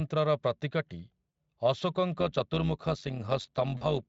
ଗଣତନ୍ତ୍ରର ପ୍ରତୀକଟି ଅଶୋକଙ୍କ ଚତୁର୍ମୁଖସିଂହ ସ୍ତମ୍ଭ